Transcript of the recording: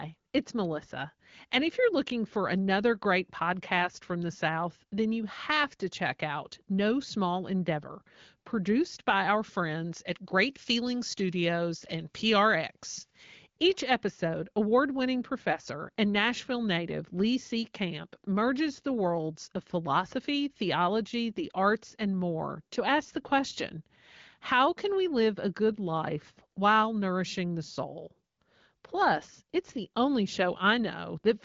it's Melissa. And if you're looking for another great podcast from the South, then you have to check out No Small Endeavor, produced by our friends at Great Feeling Studios and PRX. Each episode, award winning professor and Nashville native Lee C. Camp merges the worlds of philosophy, theology, the arts, and more to ask the question how can we live a good life while nourishing the soul? Plus, it's the only show I know that